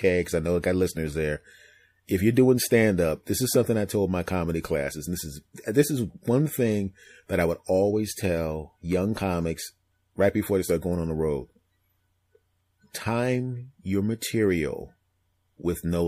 because I know I got listeners there. If you're doing stand up, this is something I told my comedy classes, and this is this is one thing that I would always tell young comics right before they start going on the road. Time your material with no